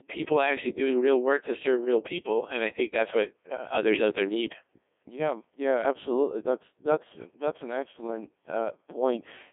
people actually doing real work to serve real people and i think that's what uh, others out there need yeah, yeah, absolutely. That's that's that's an excellent uh, point.